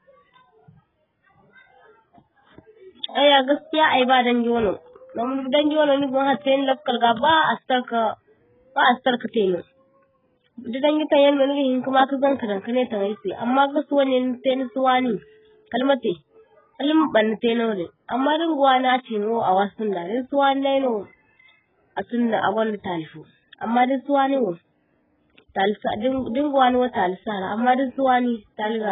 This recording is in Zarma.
toh-toh Ayya gaskiya ayba danji wano zama mo danji wano nigin haritai ni lakkalga ba asitarka asitarka taino, di’danji tanyanno nigahin kama ka zanka daŋ kanai tan aysai amma gaswanai nitai nisiwani kalmatai kalnima barnatai nodin, amma dinga wana a chinawo a wasinda din si wani daino asinda a gwanda talifo, amma dinsi waniwo talisa din dingawani talisara amma dinsiwani taligara